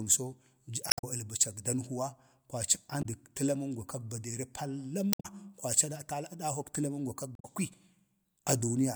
əlbəcak dan huwa, kwaci andək təlaməngwa kak baderi palamma kwaci atə adahwak təlaməngwa kag daskwakwi a duniya